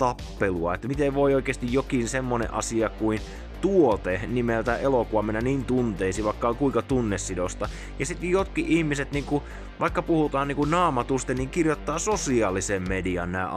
tappelua, että miten voi oikeasti jokin semmonen asia kuin tuote nimeltä elokuva mennä niin tunteisiin, vaikka on kuinka tunnesidosta. Ja sitten jotkin ihmiset niinku vaikka puhutaan niin kuin naamatusten, niin kirjoittaa sosiaalisen median nämä